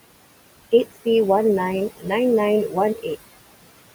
eight three one nine nine nine one eight